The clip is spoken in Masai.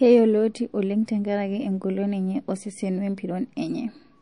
Keiyoloti oleng tenkaraki engolon enye osesen wempiron enye.